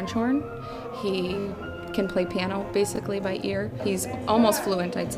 horn. He can play piano basically by ear. He's almost fluent, I'd